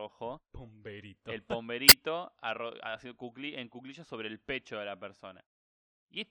rojo. Pomberito. El pomberito en cuclillas sobre el pecho de la persona. ¿Y